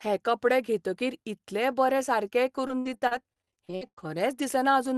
हे कपडे घेतकीर इतले बरे सारकेय करून दितात हें खरेंच दिसना आजून